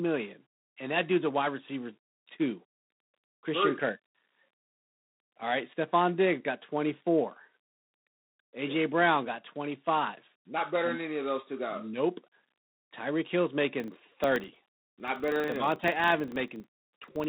million. And that dude's a wide receiver two. Christian Kirk. All right, Stefon Diggs got 24. AJ yeah. Brown got 25. Not better than any of those two guys. Nope. Tyreek Hill's making 30. Not better than Davante him. Adams making